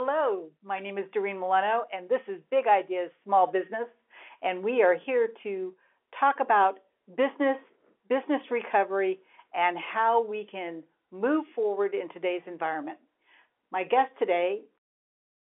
Hello, my name is Doreen Milano, and this is Big Ideas Small Business. And we are here to talk about business, business recovery, and how we can move forward in today's environment. My guest today is David